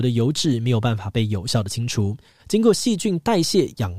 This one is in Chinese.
的油脂没有办法被有效的清除，经过细菌代谢氧